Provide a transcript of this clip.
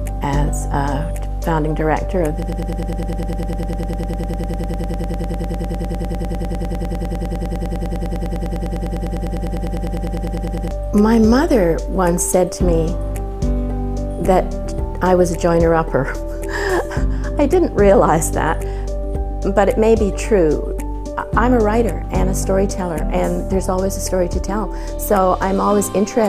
as a founding director of the My mother once said to me that I was a joiner upper. I didn't realize that, but it may be true. I'm a writer and a storyteller, and there's always a story to tell. So I'm always interested